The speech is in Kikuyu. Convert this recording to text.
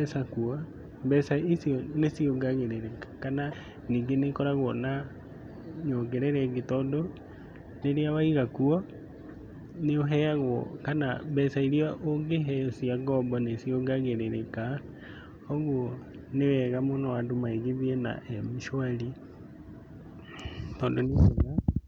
mbeca kuo, mbeca icio nĩ ciongagĩrĩrĩkaga, kana ningi nĩ ikoragwo na nyongerera ĩngi tondũ rĩrĩa waiga kuo, nĩ ũheagwo, kana mbeca iria ũngĩheo cia ngombo nĩ ciongagĩrĩrĩkaga, ũguo nĩ wega mũno andũ maigithie na M-Shwari tondũ ni wega.